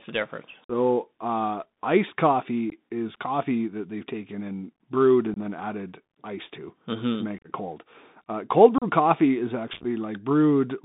the difference? So uh, iced coffee is coffee that they've taken and brewed and then added ice to mm-hmm. to make it cold. Uh, cold brew coffee is actually like brewed